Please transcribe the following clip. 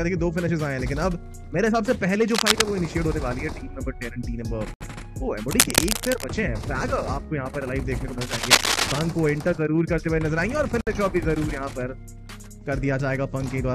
देखिए दो फिनिशेस आए हैं लेकिन अब मेरे हिसाब से पहले जो फाइट है वो इनिशिएट होने वाली है team number ten and team number वो एमओडी के एक प्लेयर बचे हैं बैग आपको यहाँ पर लाइव देखने को मिल जाएंगे बांग को एंटर जरूर करते हुए नजर आएंगे और फिनिश भी जरूर यहाँ पर कर दिया जाएगा पंख के द्वारा